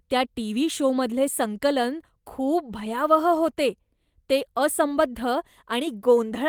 त्या टीव्ही शोमधले संकलन खूप भयावह होते. ते असंबद्ध आणि गोंधळात